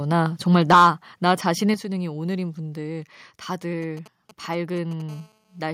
정말 나 나 자신의 수능이 오늘인 분들 다들 밝은 날씨